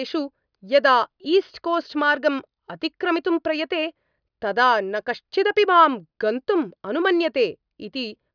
यदा East Coast मार्गम् अतिक्रमितुं प्रयते, तदा न कश्चिदपि माम् गन्तुं अनुमन्यते इति